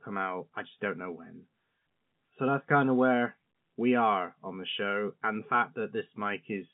come out. I just don't know when. So that's kind of where we are on the show, and the fact that this mic is.